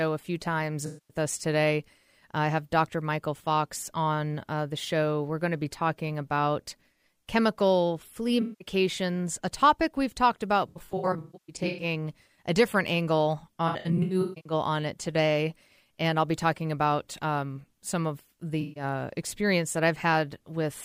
a few times us today. I have Dr. Michael Fox on uh, the show. We're going to be talking about chemical flea medications, a topic we've talked about before, but we'll be taking a different angle on a new angle on it today. And I'll be talking about um, some of the uh, experience that I've had with